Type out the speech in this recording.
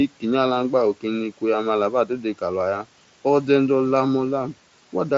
nikeyi ala gba niko, okeyi kwoya ala ba dedekalaya mem oze-ze olam-ame wa